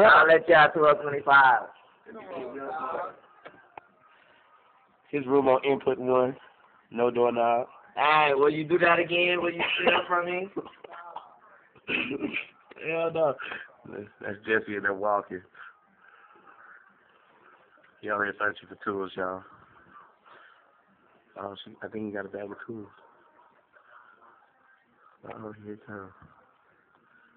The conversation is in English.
I'll let y'all twelve twenty five. His room on input one, no doorknob. All right, will you do that again? Will you that from me? Hell no. That's Jessie in there walking. He already here searching for tools, y'all. Oh, she, I think he got a bag of tools. Oh, here it comes.